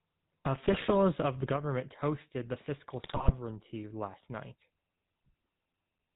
Officials of the government toasted the fiscal sovereignty last night.